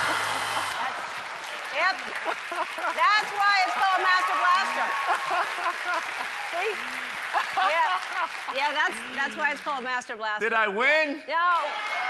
why it's called Master Blaster. See? Yeah. Yeah, that's that's why it's called Master Blaster. Did I win? No.